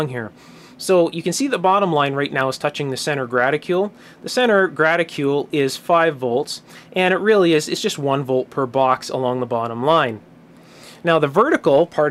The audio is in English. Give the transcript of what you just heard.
here. So you can see the bottom line right now is touching the center graticule. The center graticule is 5 volts, and it really is, it's just 1 volt per box along the bottom line. Now the vertical part